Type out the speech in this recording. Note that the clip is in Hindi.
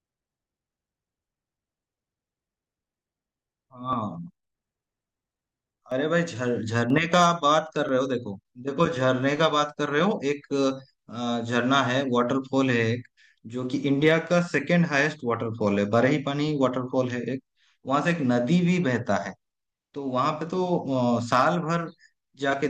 हाँ अरे भाई झर झरने का आप बात कर रहे हो देखो देखो झरने का बात कर रहे हो एक अ, झरना है वाटरफॉल है एक जो कि इंडिया का सेकेंड हाईएस्ट वाटरफॉल है बरही पानी वाटरफॉल है एक वहां से एक नदी भी बहता है तो वहां पे तो अ, साल भर जाके